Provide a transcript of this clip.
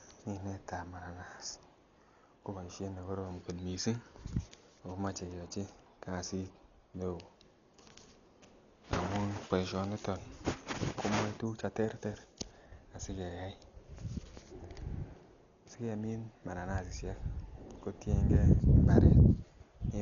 mineet ab mananas, ago boisheet negoroom kot mising ago koche keyochii kasiit neoo amun boishoniton komee tugut cheterter asigeyaai, sigemiin mananasissyeek kotiyengee imbareet